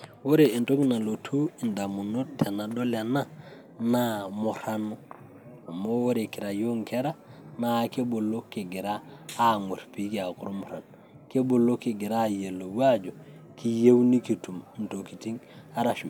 Ore entoki nalotu indamunot tenadol ena, naa murrano. Amu ore kira yiook inkera, na kibulu kigira aang'or pe kiaku irmurran. Kibulu kigira ayiolou ajo, kiyieu nikitum intokiting' arashu